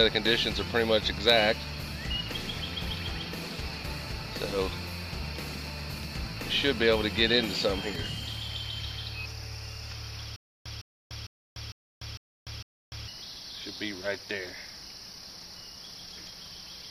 the conditions are pretty much exact. So, should be able to get into some here. be right there.